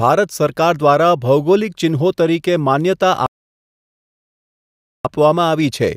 ભારત સરકાર દ્વારા ભૌગોલિક ચિહ્નો તરીકે માન્યતા આપવામાં આવી છે.